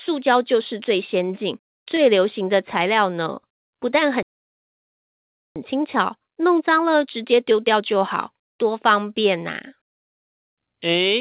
塑胶就是最先进、最流行的材料呢。不但很轻巧。弄脏了直接丢掉就好，多方便呐！哎，